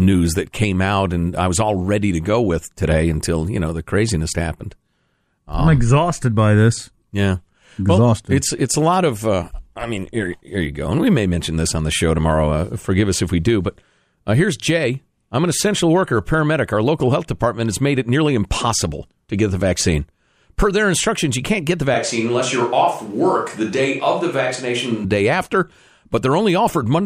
news that came out, and I was all ready to go with today until you know the craziness happened. Um, I'm exhausted by this. Yeah, exhausted. Well, it's it's a lot of. Uh, I mean, here, here, you go, and we may mention this on the show tomorrow. Uh, forgive us if we do, but uh, here's Jay. I'm an essential worker, a paramedic. Our local health department has made it nearly impossible to get the vaccine per their instructions, you can't get the vaccine unless you're off work the day of the vaccination and the day after, but they're only offered Monday,